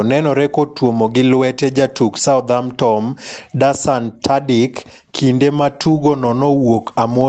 nonenore kotuomo gi lwete jatuk Southampton, Dusan Tadic, kinde ma tugono nowuok amodhi